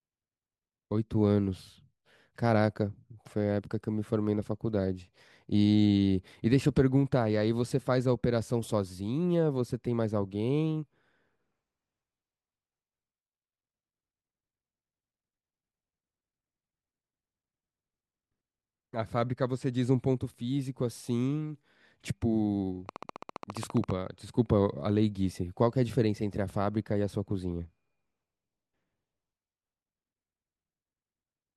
Oito anos. Caraca, foi a época que eu me formei na faculdade. E, e deixa eu perguntar, e aí você faz a operação sozinha? Você tem mais alguém? A fábrica você diz um ponto físico assim, tipo, desculpa, desculpa a leiguice. Qual que é a diferença entre a fábrica e a sua cozinha?